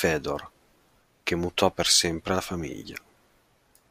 Fedor, che mutò per sempre la famiglia.